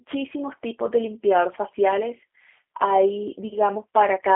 muchísimos tipos de limpiador faciales. Hay, digamos, para cada